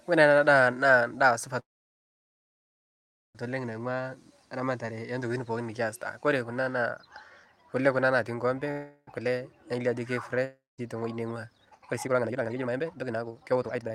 Ore ena daa naa endaa supat oleng' naing'uaa eramatare oontokiting pooki nikaisita kore kuna naa kule kuna naatii enkikompe kule nelio ajo kefresh tewoining'uaa ore sii kulo ng'anayio naa ilng'anayio ooji irmaembe neeku keoto aitobiraki